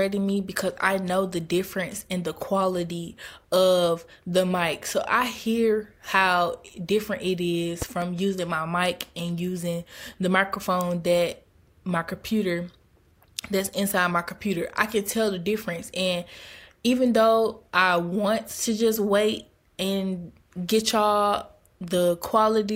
me because I know the difference in the quality of the mic. So I hear how different it is from using my mic and using the microphone that my computer that's inside my computer. I can tell the difference and even though I want to just wait and get y'all the quality